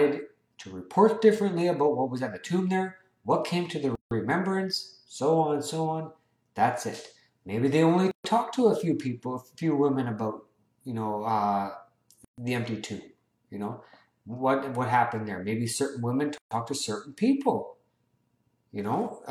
to report differently about what was at the tomb there, what came to the remembrance, so on and so on. That's it. Maybe they only talked to a few people, a few women about, you know, uh, the empty tomb, you know what what happened there. Maybe certain women talk to certain people, you know,